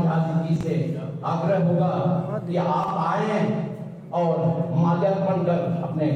झा जी से आग्रह होगा कि आप आए और माल्यार्पण कर अपने